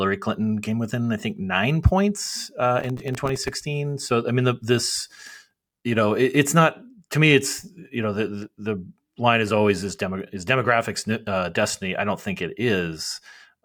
Hillary Clinton came within, I think, nine points uh, in in 2016. So, I mean, the, this, you know, it, it's not to me. It's you know, the the line is always is, demo, is demographics uh, destiny. I don't think it is,